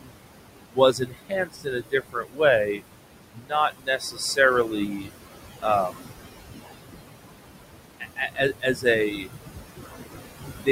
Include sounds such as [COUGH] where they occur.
was enhanced in a different way, not necessarily um, as, as a [LAUGHS] they